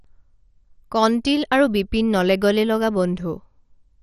কণতিল আৰু বিপিন নলে গলে লগা বন্ধু